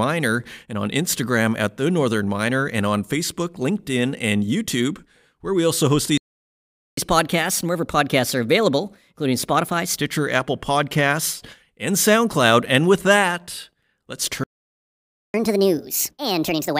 Miner and on Instagram at The Northern Miner and on Facebook, LinkedIn, and YouTube where we also host these podcasts and wherever podcasts are available, including Spotify, Stitcher, Apple Podcasts, and SoundCloud. And with that, let's turn to the news. And turning to the